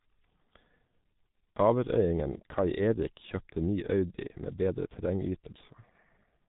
Averøyingen Kai Erik kjøpte ny Audi med bedre terrengytelse.